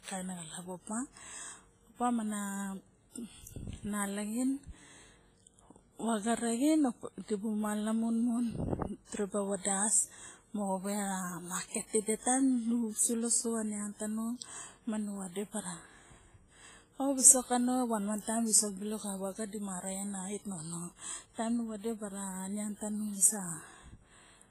kain xilap ma opa mena nalaxin yaga raxin dibu malamon men diraba yadas mo vera market tidi taem di sulo su a nian ma nu vade bara o visok kano. Onei taem visok bulok dibu mara en ait nono vade bara nian tanung nasa